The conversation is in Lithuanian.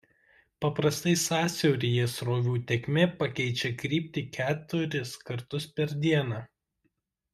Paprastai sąsiauryje srovių tėkmė pakeičia kryptį keturis kartus per dieną.